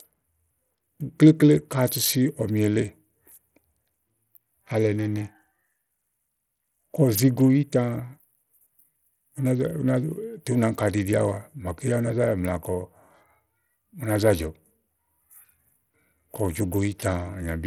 klekle ka à tu si ɔ̀mì èle alɛ nene kɔ ù zi go iyítãã. Ú ná ú ná tè ú náa áŋka ɖiɖi áwa màaké ú ná zà mla kɔ ú ná zà jɔ̀. Kɔ ù jo go iyítãã tè